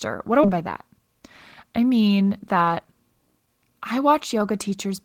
What do mean by that? I mean that I watch yoga teachers